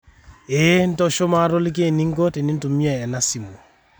eeh, ntosho maatoliki eninko tenintumia ena simu